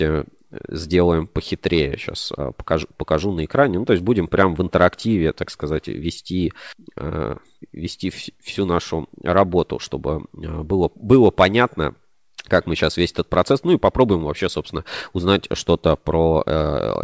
сделаем похитрее. Сейчас а, покажу, покажу на экране. Ну, то есть будем прям в интерактиве, так сказать, вести, а, вести всю нашу работу, чтобы а, было, было понятно, как мы сейчас весь этот процесс, ну и попробуем вообще, собственно, узнать что-то про э,